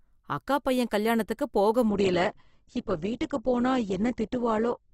அக்கா பையன் கல்யாணத்துக்கு போக முடியல இப்ப வீட்டுக்கு போனா என்ன திட்டுவாளோ?